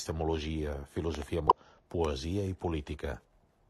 epistemologia, filosofia poesia i política.